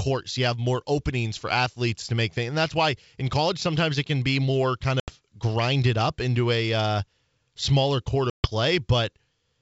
court, so you have more openings for athletes to make things, and that's why in college sometimes it can be more kind of grinded up into a uh, smaller court play, but.